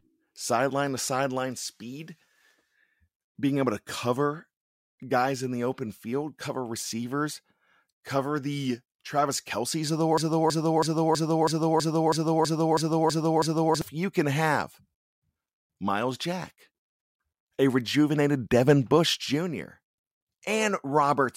sideline to sideline speed – being able to cover guys in the open field, cover receivers, cover the Travis Kelce's of the world. if you can have Myles Jack, a rejuvenated Devin Bush Jr., and Robert